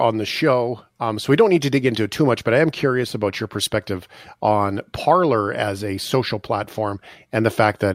on the show, um, so we don't need to dig into it too much, but I am curious about your perspective on Parler as a social platform and the fact that